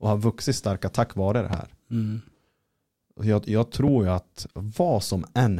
och har vuxit starka tack vare det här. Mm. Jag, jag, tror ju att vad som än